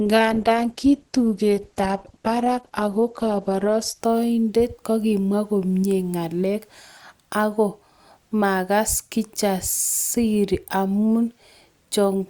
Nganda ki tugetab barak ako koborostoindet kokimwa komie ngalek, ago makas Kijasiri amu